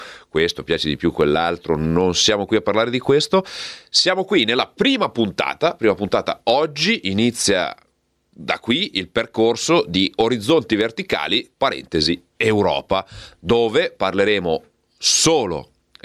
questo, piace di più quell'altro, non siamo qui a parlare di questo, siamo qui nella prima puntata, prima puntata oggi inizia da qui il percorso di Orizzonti Verticali, parentesi Europa, dove parleremo solo